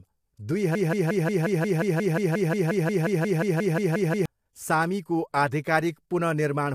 दुई सामीको आधिकारिक पुनःनिर्माण